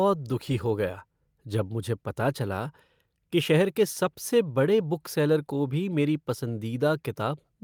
दुखी हो गया जब मुझे पता चला कि शहर के सबसे बड़े बुक सेलर को भी मेरी पसंदीदा किताब